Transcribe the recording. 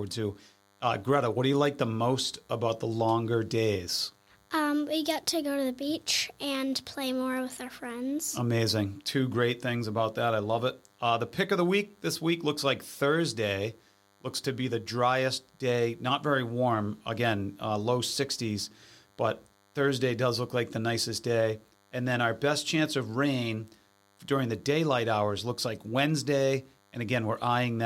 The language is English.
to. Uh, Greta, what do you like the most about the longer days? Um, we get to go to the beach and play more with our friends. Amazing. Two great things about that. I love it. Uh, the pick of the week this week looks like Thursday. Looks to be the driest day, not very warm. Again, uh, low 60s, but Thursday does look like the nicest day. And then our best chance of rain during the daylight hours looks like Wednesday. And again, we're eyeing